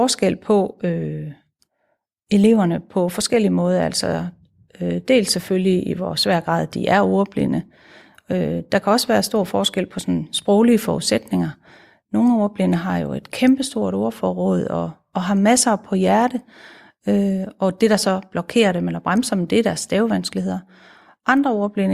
forskel på, øh, eleverne på forskellige måder. Altså øh, dels selvfølgelig i hvor svær grad de er ordblinde. Øh, der kan også være stor forskel på sådan sproglige forudsætninger. Nogle ordblinde har jo et kæmpestort ordforråd og, og har masser på hjerte, øh, og det der så blokerer dem eller bremser dem, det er deres stavevanskeligheder. Andre ordblinde